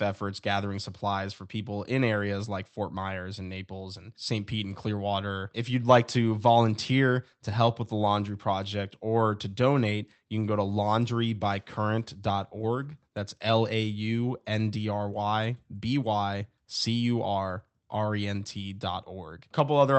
efforts, gathering supplies for people in areas like Fort Myers and Naples and St. Pete and Clearwater. If you'd like to volunteer to help with the laundry project or to donate, you can go to laundrybycurrent.org. That's L A U N D R Y B Y C U R rent.org. A couple other